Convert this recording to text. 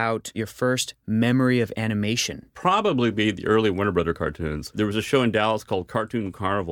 about your first memory of animation? Probably be the early Warner Brother cartoons. There was a show in Dallas called Cartoon Carnival